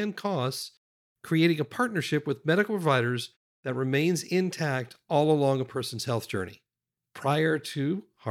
and costs, creating a partnership with medical providers that remains intact all along a person's health journey. Prior to